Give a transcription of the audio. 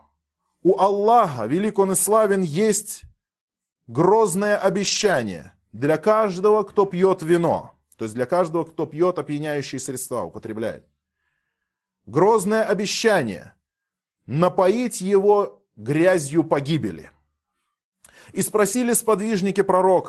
у Аллаха, велик Он и славен, есть Грозное обещание для каждого, кто пьет вино. То есть для каждого, кто пьет опьяняющие средства, употребляет. Грозное обещание напоить его грязью погибели. И спросили сподвижники пророка,